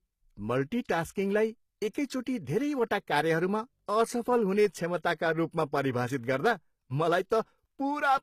मल्टिटास्किङलाई एकैचोटि धेरैवटा कार्यहरूमा असफल हुने क्षमताका रूपमा परिभाषित गर्दा मलाई त पुरा